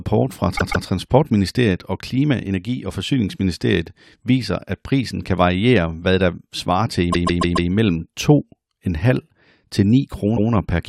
rapport fra Transportministeriet og Klima-, Energi- og Forsyningsministeriet viser, at prisen kan variere, hvad der svarer til imellem 2,5 til 9 kroner per